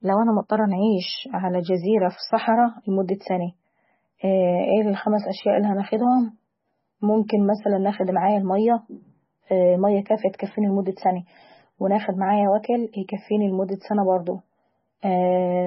لو أنا مضطرة انعيش على جزيرة ف صحراة إلمدة سني، ايه الخمس حاجات اللي هناخدهم؟ ممكن مثلا ناخد امعاية المية، مية كافية تكفيني لمدة سني، وممكن ناخد معاية وكل ايكفيني لمدة سنة برضه،